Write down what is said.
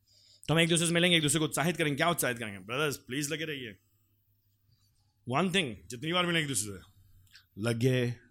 तो हम एक दूसरे से मिलेंगे एक दूसरे को उत्साहित करेंगे क्या उत्साहित करेंगे ब्रदर्स प्लीज़ लगे रहिए वन थिंग जितनी बार मिलेगी दूसरे से लगे